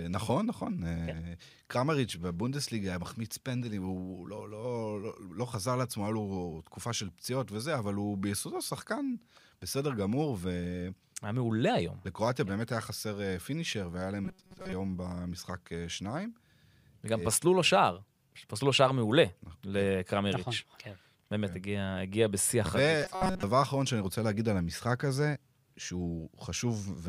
נכון, נכון. קרמריץ' אה, כן. בבונדסליגה היה מחמיץ פנדלים, הוא לא לא, לא, לא חזר לעצמו, היה לו תקופה של פציעות וזה, אבל הוא ביסודו שחקן בסדר גמור, ו... היה מעולה היום. לקרואטיה באמת היה חסר פינישר, והיה להם היום במשחק שניים. וגם פסלו לו שער. פסלו לו שער מעולה נכון. לקרמריץ'. נכון, כן. באמת, כן. הגיע, בשיא החזית. והדבר האחרון שאני רוצה להגיד על המשחק הזה, שהוא חשוב